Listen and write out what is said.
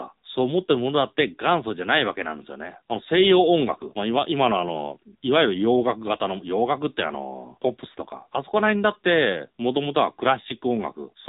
だ。そう思ってるものだって元祖じゃないわけなんですよね。あの西洋音楽。まあ今、今のあの、いわゆる洋楽型の、洋楽ってあの、ポップスとか。あそこら辺だって、もともとはクラシック音楽。そ